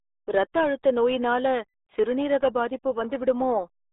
ரத்த அழுத்த நோயினால் சிறுநீரக பாதிப்பு வந்து விடுமோ?